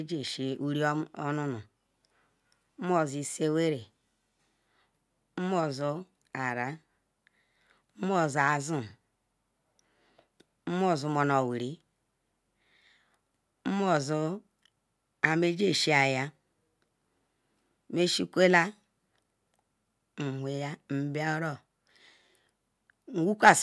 nmosuisawari nmozu aral oshiwiri onu nu mmon zan azuu mmon zun monowiri mmonozo nhan magishal mashi fawe la mhoyal mwokpo asi